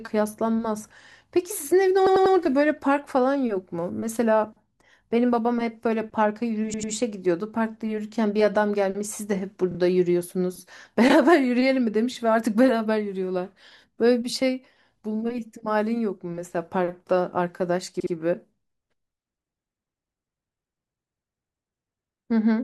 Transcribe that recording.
kıyaslanmaz. Peki sizin evin orada böyle park falan yok mu? Mesela benim babam hep böyle parka yürüyüşe gidiyordu. Parkta yürürken bir adam gelmiş, siz de hep burada yürüyorsunuz. Beraber yürüyelim mi demiş ve artık beraber yürüyorlar. Böyle bir şey bulma ihtimalin yok mu mesela parkta arkadaş gibi? Hı hı.